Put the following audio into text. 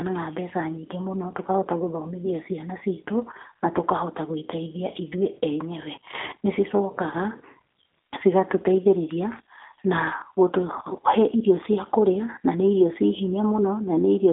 tuonaga mbeca nyingĩ mũno tũkahota gũthomithia ciana citũ na tũkahota gwĩteithia ithuĩ enyewe. Nĩ cicokaga cigatũteithĩrĩria na gũtũhe irio cia kũrĩa na nĩ irio ciĩ hinya mũno na nĩ irio